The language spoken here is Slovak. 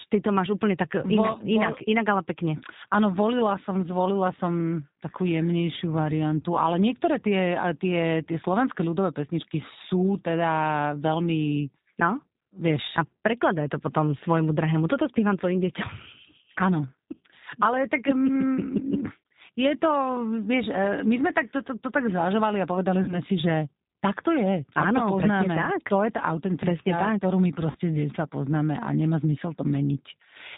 ty to máš úplne tak inak, Vo, vo... inak, inak ale pekne. Áno, volila som, zvolila som takú jemnejšiu variantu, ale niektoré tie, tie, tie slovenské ľudové pesničky sú teda veľmi... No? Vieš. A prekladaj to potom svojmu drahému. Toto spívam tvojim deťom. Áno, ale tak... Mm, je to, vieš, e, my sme tak, to, to, to tak zvažovali a povedali si, že tak to je. Tak Áno, to poznáme. tak. To je tá autenticita, ktorú my proste z detstva poznáme a nemá zmysel to meniť.